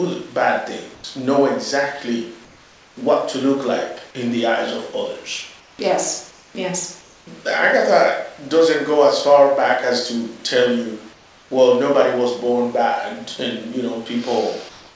bad things know exactly what to look like in the eyes of others. Yes, yes. Agatha doesn't go as far back as to tell you, well, nobody was born bad and, you know, people